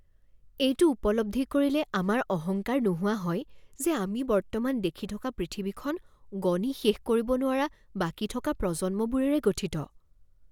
এইটো উপলব্ধি কৰিলে আমাৰ অহংকাৰ নোহোৱা হয় যে আমি বৰ্তমান দেখি থকা পৃথিৱীখন গণি শেষ কৰিব নোৱৰা বাকী থকা প্ৰজন্মবোৰেৰে গঠিত।